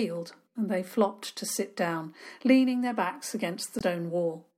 field, and they flopped to sit down, leaning their backs against the stone wall.